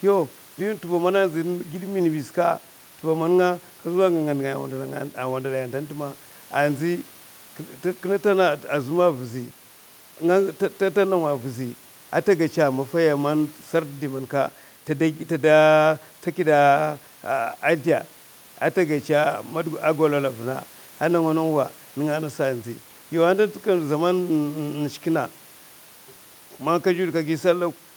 tuva man giè min ɓi maka, andzi kinè tan zuma avizi, ta tan nawa avizi ata gèchè a maffay asartɗ tada kiè zlè ata gèchè tagi nawa nawa, nènga'a nasa zaman n'shikina man kagi salaa,